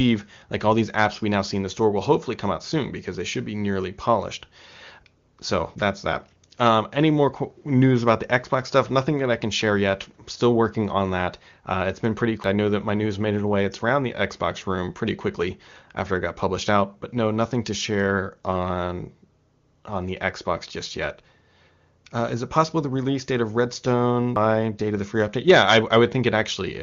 believe, like all these apps we now see in the store will hopefully come out soon because they should be nearly polished. So that's that. Um, any more news about the Xbox stuff? Nothing that I can share yet. Still working on that. Uh, it's been pretty I know that my news made it away. It's around the Xbox room pretty quickly after it got published out, but no, nothing to share on on the Xbox just yet. Uh, is it possible the release date of Redstone July date of the free update? Yeah, I, I would think it actually